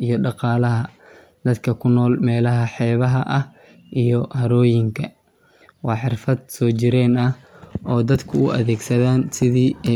iyo dhaqaalaha dadka ku nool meelaha xeebaha ah iyo harooyinka. Waa xirfad soo jireen ah oo dadku u adeegsadaan sidii ay